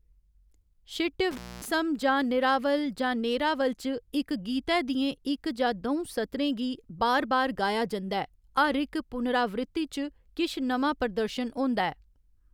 शिट्य विनयसम जां निरावल जां नेरावल च इक गीतै दियें इक जां द'ऊं सतरें गी बार बार गाया जंदा ऐ, हर इक पुनरावृत्ति च किश नमां प्रदर्शन होंदा ऐ।